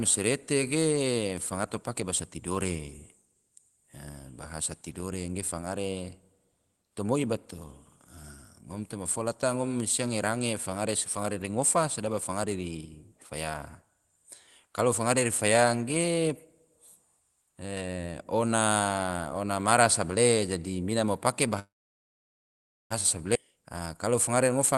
masirete ge fangato pake bahasa tidore, bahasa tidore ge fangare tomoi bato toma fola ta ngom mansia ngai range, fangare ma ngofa se fangare ri faya, kalo fangare ri faya ge ona mara sabale dadi mina mo pake bahasa sabale, klo fangare na ngofa